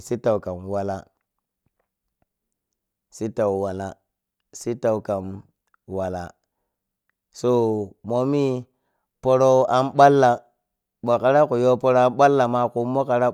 sittau kam wala sittau wala, sittau kam wala. So, momi poro an balla bha kara kayo poro an balla ma gommo kara